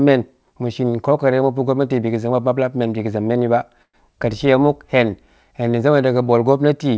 men ma̱ shin kokari ma̱pa̱ gwap neto bi ga̱zem muop, muop nde la pa̱ men bi ga̱zem yi ba, kaci mik hen, hen zem a dega̱ ɓool gwop neti